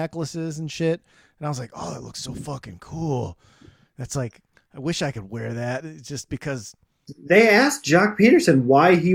necklaces and shit, and I was like, oh, that looks so fucking cool. That's like, I wish I could wear that. It's uh, just because they asked Joc Pederson why he